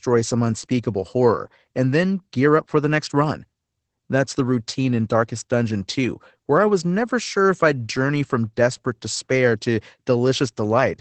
destroy some unspeakable horror and then gear up for the next run. That's the routine in Darkest Dungeon 2, where I was never sure if I'd journey from desperate despair to delicious delight